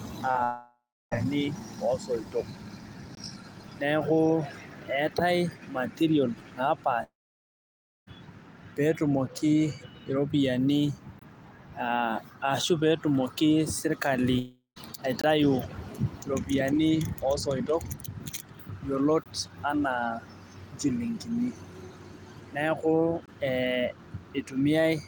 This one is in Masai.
aa iropiyiani oo soitok. neeku eetae material napaasha. peetumoki iropiyiani ashu pee etumoki sirkali aitayu iropiyiani osoitok yiolot anaa nchilinkini .neeku ee eitumiae